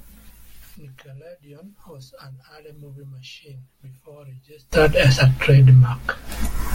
"Nickelodeon" was an early movie machine before registered as a trademark.